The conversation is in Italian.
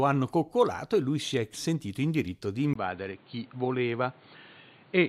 hanno coccolato e lui si è sentito in diritto di invadere chi voleva. E